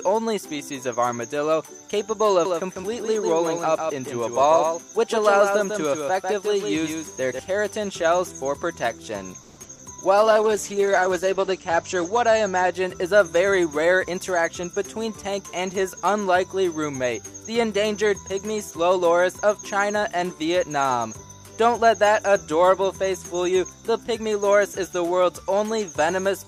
only species of armadillo capable of completely rolling up into a ball, which allows them to effectively use their keratin shells for protection. While I was here, I was able to capture what I imagine is a very rare interaction between Tank and his unlikely roommate, the endangered pygmy slow loris of China and Vietnam. Don't let that adorable face fool you, the pygmy loris is the world's only venomous